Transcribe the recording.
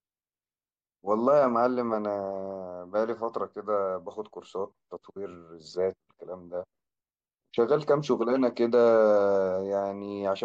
والله يا معلم انا بقالي فتره كده باخد كورسات تطوير الذات والكلام ده شغال كام شغلانه كده يعني عشان